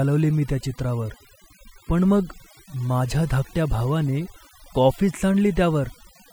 घालवले मी त्या चित्रावर पण मग माझ्या धाकट्या भावाने कॉफीच सांडली त्यावर.